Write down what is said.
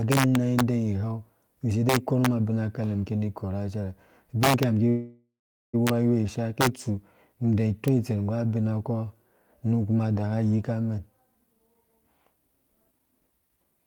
age mĩ nã dɛ ighaw mĩ sidei korhum abina kɛrhɛ mĩ ki nikorhungã bin kiya ki wɔiwe isha ketsu mĩ dei tɔ itser ngu abina kɔ num kuma daga yika mɛn